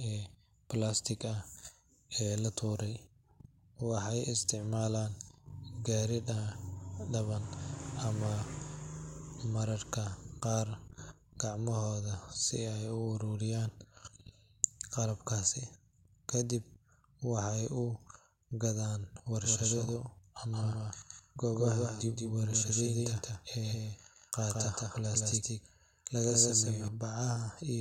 ee plastic ah ee la tuuray. Waxay isticmaalaan gaari-dhaban ama mararka qaar gacmahooda si ay u ururiyaan qalabkaas, kadibna waxay u gadaan warshado ama goobaha dib u warshadaynta ee qaata plastic laga sameeyo bacaha